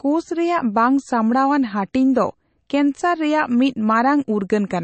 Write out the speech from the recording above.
ᱠᱳᱥ ᱨᱮᱭᱟᱜ ᱵᱟᱝ ᱥᱟᱸᱵᱽᱲᱟᱣᱟᱱ ᱦᱟᱹᱴᱤᱧ ᱫᱚ ᱠᱮᱱᱥᱟᱨ ᱨᱮᱭᱟᱜ ᱢᱤᱫ ᱢᱟᱨᱟᱝ ᱩᱨᱜᱟᱹᱱ ᱠᱟᱱᱟ